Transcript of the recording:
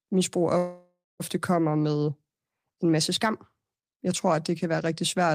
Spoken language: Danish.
misbrug ofte kommer med en masse skam. Jeg tror, at det kan være rigtig svært,